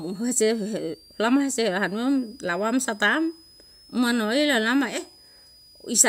hasee lamase hanum lawam satam manuwea lama eh isa